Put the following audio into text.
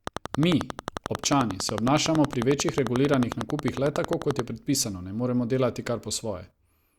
Mi, občani, se obnašamo pri večjih reguliranih nakupih le tako, kot je predpisano, ne moremo delati kar po svoje...